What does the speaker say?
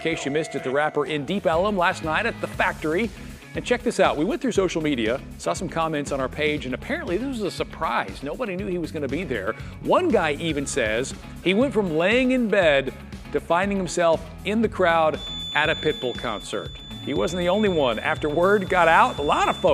case you missed it, the rapper in Deep Ellum last night at the factory and check this out. We went through social media, saw some comments on our page, and apparently this was a surprise. Nobody knew he was going to be there. One guy even says he went from laying in bed to finding himself in the crowd at a Pitbull concert. He wasn't the only one. After word got out, a lot of